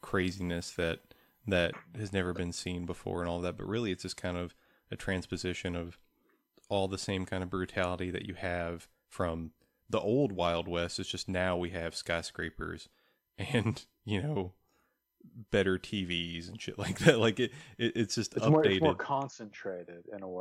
craziness that that has never been seen before and all that, but really it's just kind of a transposition of all the same kind of brutality that you have from the old Wild West. It's just now we have skyscrapers and, you know, better TVs and shit like that. Like it, it it's just it's updated. More, it's more concentrated in a